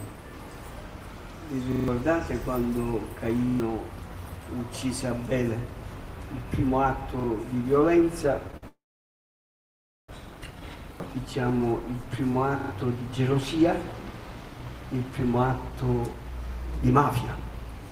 Vi ricordate quando Caino uccise Abele? Il primo atto di violenza, diciamo il primo atto di gelosia, il primo atto di mafia.